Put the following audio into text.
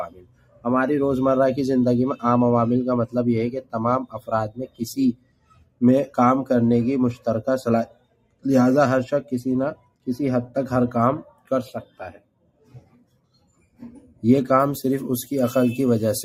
अवामिल हमारी रोज़मर्रा की ज़िंदगी में आम अवामिल का मतलब ये है कि तमाम अफराद में किसी में काम करने की मुश्तर सलाह लिहाजा हर शख्स किसी न किसी हद तक हर काम कर सकता है ये काम सिर्फ उसकी अकल की वजह से